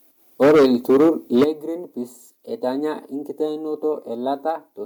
Ore olturrur le Greenpeace netanya enkitainoto eilata